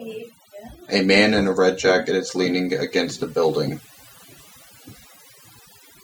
A man in a red jacket is leaning against a building